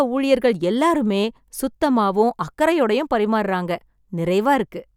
ஊழியர்கள் எல்லாருமே சுத்தமாவும் அக்கறையோடயும் பரிமாறுறாங்க. நிறைவா இருக்கு.